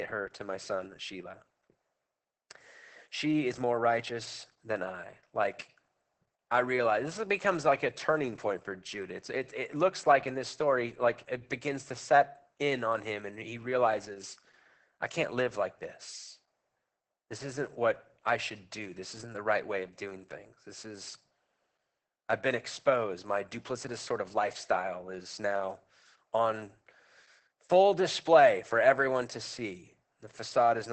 her to my son Shelah. She is more righteous than I. Like, I realize this becomes like a turning point for Judah. It's, it, it looks like in this story, like it begins to set in on him, and he realizes, I can't live like this. This isn't what I should do. This isn't the right way of doing things. This is, I've been exposed. My duplicitous sort of lifestyle is now on full display for everyone to see. The facade is